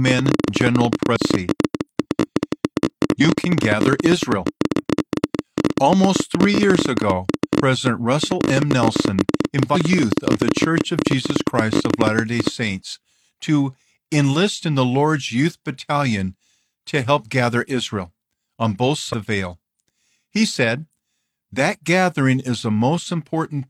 Men General Presidency. You can gather Israel. Almost three years ago, President Russell M. Nelson invited youth of the Church of Jesus Christ of Latter day Saints to enlist in the Lord's Youth Battalion to help gather Israel on both the veil. He said, that gathering is the most important